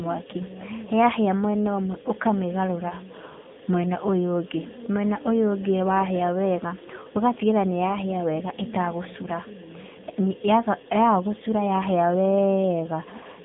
mwaki. Yahĩa mwena ũmwe ũkamĩgarũra mwena ũyũ ũngĩ. Mwena ũyũ ũngĩ wahĩa wega ũgatigĩrĩra nĩ yahĩa wega ĩtagũcura. Yaga yaga gũcura yahĩa wega,